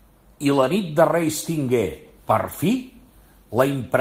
I la nit de Reis tingué, per fi!, la